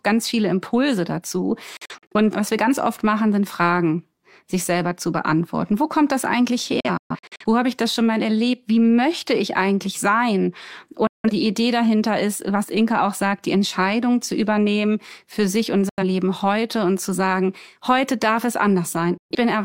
ganz viele Impulse dazu. Und was wir ganz oft machen, sind Fragen sich selber zu beantworten. Wo kommt das eigentlich her? Wo habe ich das schon mal erlebt? Wie möchte ich eigentlich sein? Und die Idee dahinter ist, was Inka auch sagt, die Entscheidung zu übernehmen für sich und sein Leben heute und zu sagen, heute darf es anders sein. bin